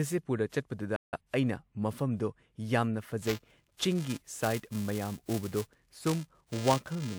ꯁꯤꯁꯤꯄꯨꯔꯗ ꯆꯠꯄꯗꯨꯗ ꯑꯩꯅ ꯃꯐꯝꯗꯣ ꯌꯥꯝꯅ ꯐꯖꯩ ꯆꯤꯡꯒꯤ ꯁꯥꯏꯠ ꯃꯌꯥꯝ ꯎꯕꯗꯣ ꯁꯨꯝ ꯋꯥꯈꯜ ꯅꯨꯉꯥꯏ꯫